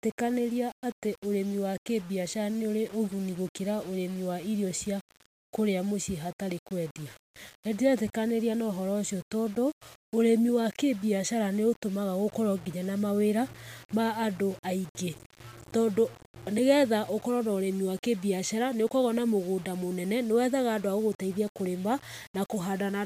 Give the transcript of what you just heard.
Nĩũretĩkanĩria atĩ ũrĩmi wa kĩbiacara nĩ ũrĩ ũguni gũkĩra ũrĩmi wa irio cia kũrĩa mũciĩ hatarĩ kwendia? Nĩndĩretĩkania na ũhoro ũcio tondũ, ũrĩmi wa kĩbiacara nĩũtũmaga gũkorwo nginya na mawĩra, ma andũ aingĩ. Tondũ nĩgetha ũkorwo na ũrĩmi wa kĩbiacara, nĩũkoragwo na mũgũnda mũnene, nĩwethaga andũ a gũgũteithia kũrĩma, na kũhanda na